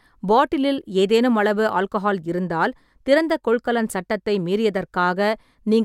பாட்டிலில் ஏதேனும் அளவு ஆல்கஹால் இருந்தால் திறந்த கொள்கலன் சட்டத்தை மீறியதற்காக நீங்கள்